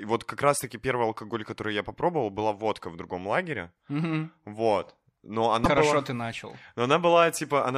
Вот как раз-таки первый алкоголь, который я попробовал, была водка в другом лагере. Mm-hmm. Вот. Но она Хорошо была... ты начал. Но она была, типа, она